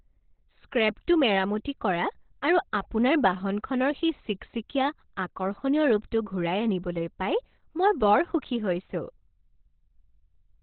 স্ক্ৰেপটো মেৰামতি কৰা আৰু আপোনাৰ বাহনখনৰ সেই চিকচিকিয়া, আকৰ্ষণীয় ৰূপটো ঘূৰাই আনিবলৈ পাই মই বৰ সুখী হৈছোঁ!